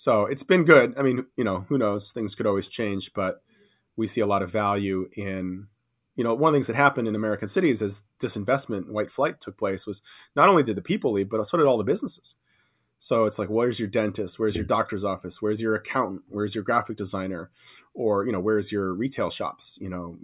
So it's been good. I mean, you know, who knows? Things could always change, but we see a lot of value in you know, one of the things that happened in American cities as disinvestment and white flight took place was not only did the people leave, but so did all the businesses. So it's like, where's your dentist? Where's your doctor's office? Where's your accountant? Where's your graphic designer? Or, you know, where's your retail shops? You know,